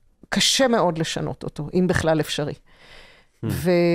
וקשה מאוד לשנות אותו, אם בכלל אפשרי. Hmm. וגם